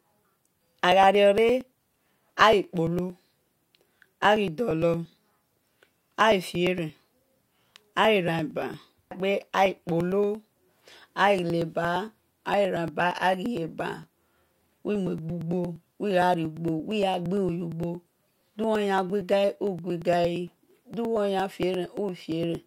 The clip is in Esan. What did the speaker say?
aghariore aghi kpolo aghi ruba wi-muegbugbo wi ghar gbiu yu gbo du wor yan fie ran wi fie ran